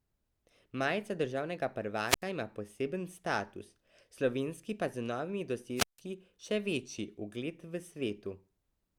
Majica državnega prvaka ima poseben status, slovenski pa z novimi dosežki še večji ugled v svetu.